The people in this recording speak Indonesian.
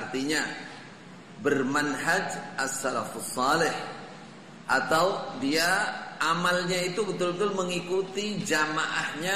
artinya bermanhaj as-salafus salih atau dia amalnya itu betul-betul mengikuti jamaahnya